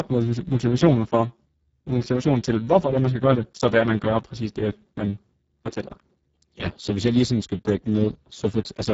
motivationen for, motivationen til, hvorfor det er, man skal gøre det. Så det er, man gør præcis det, man fortæller. Ja, så hvis jeg lige sådan skal break ned, så for, altså,